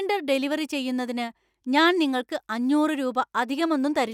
Delivery ചെയ്യുന്നതിന് ഞാൻ നിങ്ങൾക്ക് അഞ്ഞൂറ് രൂപ അധികമൊന്നും തരില്ല.